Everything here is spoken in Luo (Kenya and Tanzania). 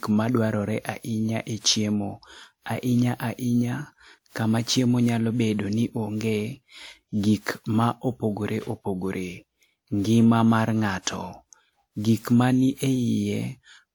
madwarore ahinya echiemo. Ahinya ahinya kama chiemo nyalo bedo ni ongee. Gik ma opogore opogore. Ngima mar ng'ato. Gik ma ni eie